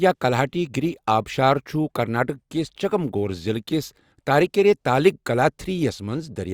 یا کَلہاٹی گِری آبشارچُھ کَرناٹکِس چِکمَگَلور ضِلُع کِس تاریکیرے تالٗكِ كلاتھیگِری یَس مَنٛز